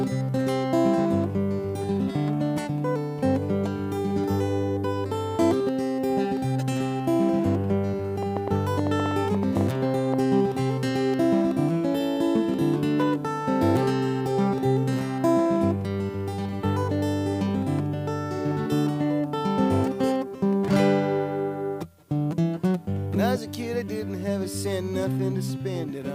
When I was a kid, I didn't have a cent, nothing to spend it